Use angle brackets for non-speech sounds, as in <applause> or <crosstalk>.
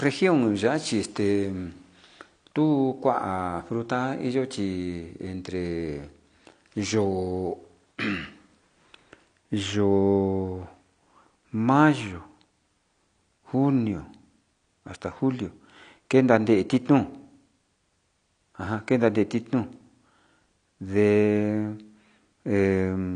rehion uyachi te tuu kua fruta yo chi entre yo'ó <noise> yo'ó mayo, junio, asta julio keande titon ajan kendande titón,